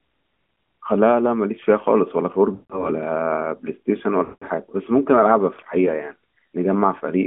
لا لا ماليش فيها خالص ولا فرجة ولا بلاي ستيشن ولا حاجة بس ممكن العبها في الحقيقة يعني نجمع فريق